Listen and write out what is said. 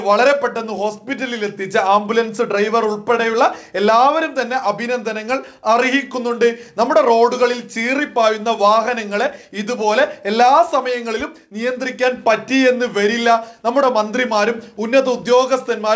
വളരെ പെട്ടെന്ന് ഹോസ്പിറ്റലിൽ എത്തിച്ച ആംബുലൻസ് ഡ്രൈവർ ഉൾപ്പെടെയുള്ള എല്ലാവരും തന്നെ അഭിനന്ദനങ്ങൾ അർഹിക്കുന്നുണ്ട് നമ്മുടെ റോഡുകളിൽ ചീറിപ്പായുന്ന വാഹനങ്ങളെ ഇതുപോലെ എല്ലാ സമയങ്ങളിലും നിയന്ത്രിക്കാൻ പറ്റിയെന്ന് വരില്ല നമ്മുടെ മന്ത്രിമാരും ഉന്നത ഉദ്യോഗസ്ഥന്മാരും